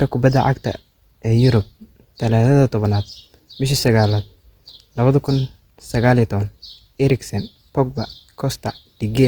kubbada cagta ee Yurub Talaadada Towanad bishi saqalad lawadha kun iyo saqal iyo tawan: Eriksen, Pogba, Costa, De Gea,